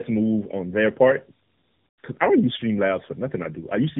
move on their part. I don't use Streamlabs for nothing I do. I used to